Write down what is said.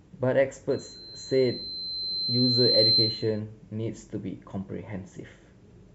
but experts say user education needs to be comprehensive